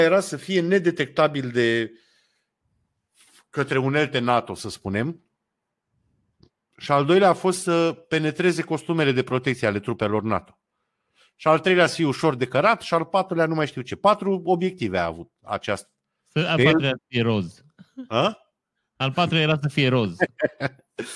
era să fie nedetectabil de către unelte NATO, să spunem. Și al doilea a fost să penetreze costumele de protecție ale trupelor NATO. Și al treilea să fie ușor de cărat și al patrulea nu mai știu ce. Patru obiective a avut această. Al patrulea să fie roz. A? Al patrulea era să fie roz.